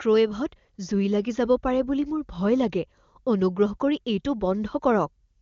মাইক্ৰ'ৱেভত জুই লাগি যাব পাৰে বুলি মোৰ ভয় লাগে। অনুগ্ৰহ কৰি এইটো বন্ধ কৰক।